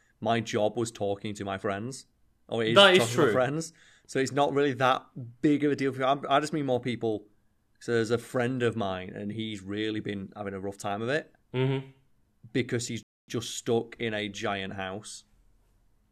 my job was talking to my friends. Oh, it is that is true. friends. So it's not really that big of a deal for me. I just mean more people. So there's a friend of mine, and he's really been having a rough time of it mm-hmm. because he's just stuck in a giant house